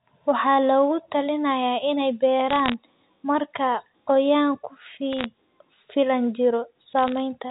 waxaa lagula talinayaa inay beeraan marka qoyaan ku filan jiro. Saamaynta